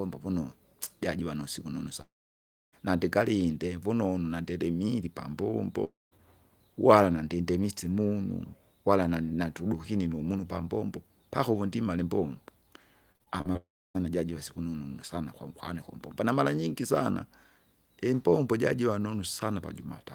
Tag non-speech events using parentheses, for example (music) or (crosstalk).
uvomba vunonu, (noise) jajiva nusiku nunu sana nandingalinde vunonu nandilimie pambombo. Uwana ndindemitse imunu nani natudokinimo muno pambombo, pakovo ndimale imbombo imbombo (hesitation) sana jajiwesa ukununu ikisana kwa nkwani kumbombo, na maranyingi sana, imbombo jajiva nunu sana pajumatatu,